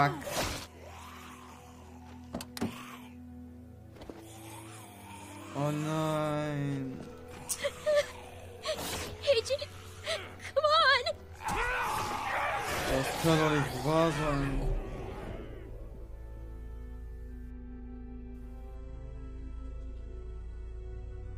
Oh nein. Das kann doch nicht wahr sein.